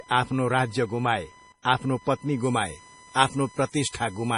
आफ्नो राज्य गुमाए, आफ्नो पत्नी गुमाए, आफ्नो प्रतिष्ठा गुमाए।